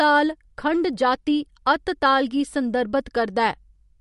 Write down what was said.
ताल, खंड जाति अत ताल गी संदर्भत करदा ऐ।